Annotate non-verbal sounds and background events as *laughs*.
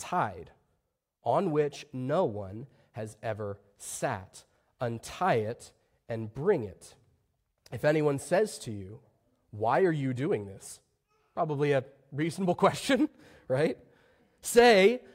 tied on which no one has ever sat. Untie it and bring it. If anyone says to you, Why are you doing this? Probably a reasonable *laughs* question, right? Say,